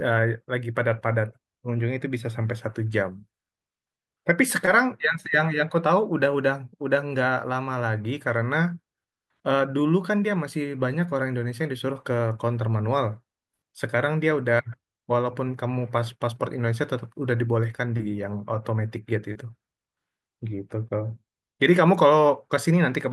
eh, lagi padat-padat pengunjungnya itu bisa sampai satu jam. Tapi sekarang yang yang yang aku tahu udah udah udah nggak lama lagi karena eh, dulu kan dia masih banyak orang Indonesia yang disuruh ke counter manual. Sekarang dia udah, walaupun kamu pas paspor Indonesia tetap udah dibolehkan di yang automatic gate itu, gitu kok. Jadi kamu kalau ke sini nanti ke